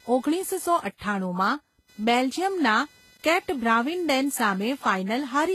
ઓગણીસસો અઠ્ઠાણુંમાં બેલ્જિયમના કેટબાવ્રીન્ડેન સામે ફાઇનલ હારી